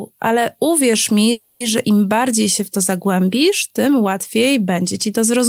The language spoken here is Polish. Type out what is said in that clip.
ale uwierz mi, że im bardziej się w to zagłębisz, tym łatwiej będzie ci to